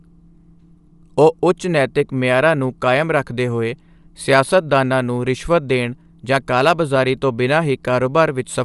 ਉਹ ਉੱਚ ਨੈਤਿਕ ਮਿਆਰਾਂ ਨੂੰ ਕਾਇਮ ਰੱਖਦੇ ਹੋਏ, ਸਿਆਸਤਦਾਨਾਂ ਨੂੰ ਰਿਸ਼ਵਤ ਦੇਣ ਜਾਂ ਕਾਲਾ ਬਜ਼ਾਰੀ ਤੋਂ ਬਿਨਾਂ ਹੀ ਕਾਰੋਬਾਰ ਵਿੱਚ